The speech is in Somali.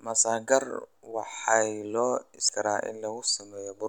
Masagaar waxay loo karaa in lagu sameeyo bur.